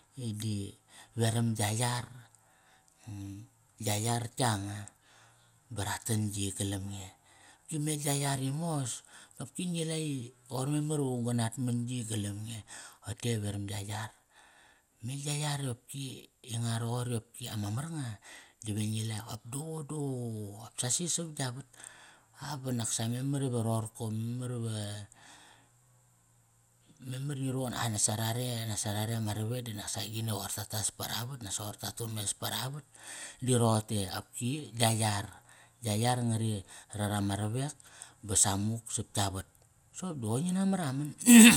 di veram gia yar. Gia yar yanga. Ba ra tan yi galam nge. Opki me gia yar i mos, opki ngi la i qoir memar iva ung ga nat man yi galam nge. Rote i veram gia yar. Me gia yar i opki inga roqori opki ama mar nga, di re ngi la iqop duququ qop sasi sava gia vat. A ba nak sa memar iva roqorko, memar iva, memar ngi ruqun, ai nak sa rare ngi ama ravek di nak sa agini qoir ta tas para avat? Nasa qoir ta tu mes para avat? Di roqote opki gia yar. Gia yar ngari rar ama ravek ba samuk sap tka vat. Soqop di qoi ngi na maraman.